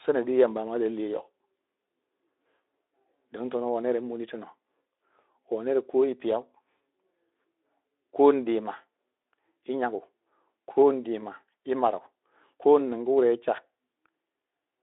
sanadi yo yamba amma daliliyo yo kaga yo ner in mondi yi tono, yo ner ko yi piyau ko indima yi nyangu ko indima yi marau ko in nungu wura ye ca,